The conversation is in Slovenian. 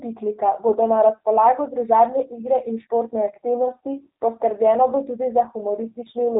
piknika bodo na razpolago družabne igre in športne aktivnosti, poskrbljeno bo tudi za humoristični